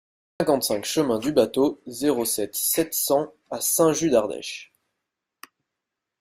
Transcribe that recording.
cinquante-cinq chemin du Bâteau, zéro sept, sept cents à Saint-Just-d'Ardèche